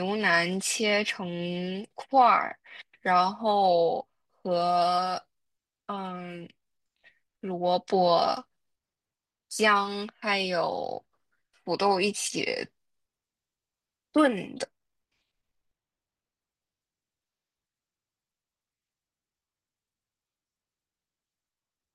腩切成块儿，然后和嗯萝卜、姜还有土豆一起炖的。